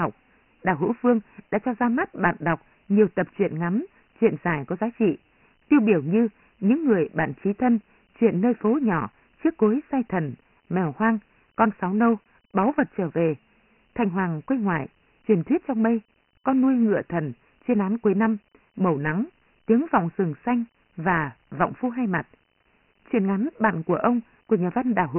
học, Đào Hữu Phương đã cho ra mắt bạn đọc nhiều tập truyện ngắn, truyện dài có giá trị, tiêu biểu như Những người bạn trí thân, Chuyện nơi phố nhỏ, Chiếc cối say thần, Mèo hoang, Con sáo nâu, báu vật trở về, thành hoàng quê ngoại, truyền thuyết trong mây, con nuôi ngựa thần, chuyên án cuối năm, màu nắng, tiếng vọng rừng xanh và vọng phu hai mặt. Truyền ngắn bạn của ông của nhà văn Đào Hữu